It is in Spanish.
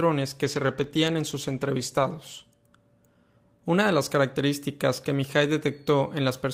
patrones que se repetían en sus entrevistados. Una de las características que Mihai detectó en las